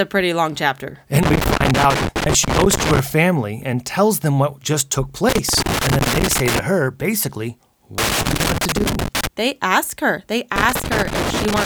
a pretty long chapter. And we find out as she goes to her family and tells them what just took place. And then they say to her, basically, What do you want to do? They ask her. They ask her if she wants